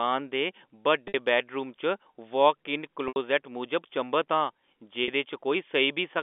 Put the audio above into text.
मकानै दे बड्डे बैड्डरूम च वाक-इन क्लोज़ैट्ट मूजब चंभत आं, जेह्‌दे च कोई सेई बी